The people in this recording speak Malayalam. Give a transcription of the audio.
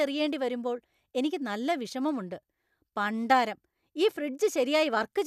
വലിച്ചെറിയേണ്ടിവരുമ്പോൾ എനിക്ക് നല്ല വിഷമമുണ്ട് , പണ്ടാരം! ഈ ഫ്രിഡ്ജ് ശരിയായി വർക്